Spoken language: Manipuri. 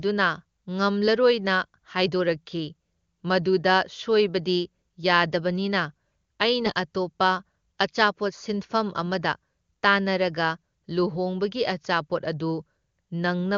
ꯑꯗꯨꯅ ꯉꯝꯂꯔꯣꯏꯅ ꯍꯥꯏꯗꯣꯔꯛꯈꯤ, ꯃꯗꯨꯗ ꯁꯣꯏꯕꯗꯤ ꯌꯥꯗꯕꯅꯤꯅ ꯑꯩꯅ ꯑꯇꯣꯞꯄ ꯑꯆꯥꯄꯣꯠ ꯁꯤꯟꯐꯝ ꯑꯃꯗ ꯇꯥꯟꯅꯔꯒ ꯂꯨꯍꯣꯡꯕꯒꯤ ꯑꯆꯥꯄꯣꯠ ꯑꯗꯨ ꯅꯪꯅꯕ